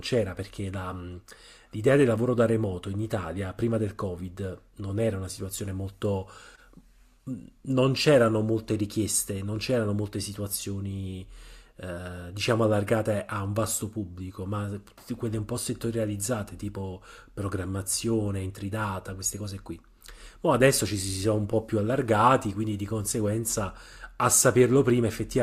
c'era perché la, mh, l'idea del lavoro da remoto in Italia prima del Covid non era una situazione molto non c'erano molte richieste, non c'erano molte situazioni, eh, diciamo, allargate a un vasto pubblico, ma quelle un po' settorializzate, tipo programmazione, intridata, queste cose qui. Mo adesso ci si sono un po' più allargati, quindi di conseguenza a saperlo prima